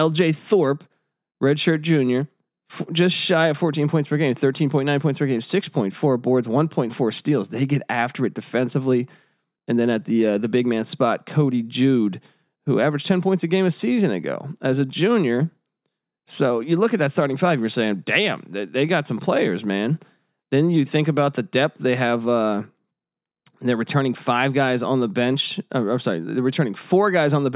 L.J. Thorpe, redshirt junior, f- just shy of 14 points per game, 13.9 points per game, 6.4 boards, 1.4 steals. They get after it defensively. And then at the uh, the big man spot, Coty Jude, who averaged 10 points a game a season ago as a junior. So you look at that starting five, you're saying, damn, they, they got some players, man. Then you think about the depth they have. Uh, they're returning five guys on the bench. Uh, I'm sorry, they're returning four guys on the